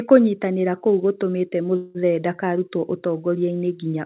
kunyitanĩra kũu gutumĩte Muthee ndakarutwo ũtongoriainĩ nginya